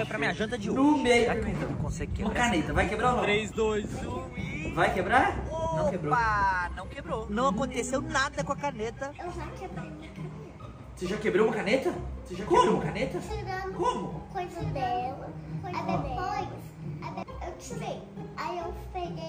pra minha janta de hoje. No meio. Será que não consegue quebrar? Uma caneta, vai quebrar ou não? 3, 2, 1 e... Vai quebrar? Opa, não quebrou. não quebrou. Não aconteceu nada com a caneta. Eu já quebrei minha caneta. Você já quebrou uma caneta? Como? Tirando coisa dela. Aí depois eu tirei. Aí eu peguei